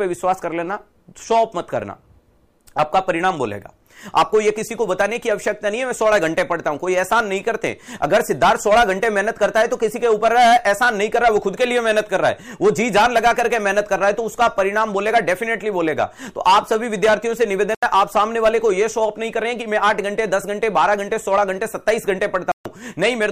पर विश्वास कर लेना शॉप मत करना आपका परिणाम बोलेगा आपको ये किसी को बताने की आवश्यकता नहीं है मैं सोलह घंटे पढ़ता हूं कोई एहसान नहीं करते अगर सिद्धार्थ सोलह घंटे मेहनत करता है तो किसी के ऊपर एहसान नहीं कर रहा वो खुद के लिए मेहनत कर रहा है वो जी जान लगा करके मेहनत कर रहा है तो उसका परिणाम बोलेगा डेफिनेटली बोलेगा तो आप सभी विद्यार्थियों से निवेदन है आप सामने वाले को यह शो ऑफ नहीं करें कि मैं आठ घंटे दस घंटे बारह घंटे सोलह घंटे सत्ताईस घंटे पढ़ता हूं नहीं मेरे